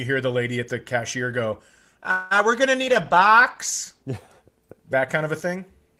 hear the lady at the cashier go, uh, "We're gonna need a box." Yeah. that kind of a thing,